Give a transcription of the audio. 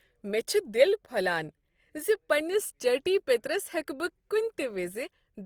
مےٚ چھ دل پھۄلان زِ پننس چٲٹی پیٔترس ہیکہ بہ کُنہ تہ وِزِ